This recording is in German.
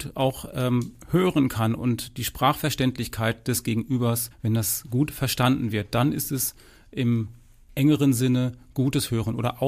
auch ähm, hören kann und die Sprachverständlichkeit des Gegenübers, wenn das gut verstanden wird, dann ist es im engeren Sinne gutes Hören oder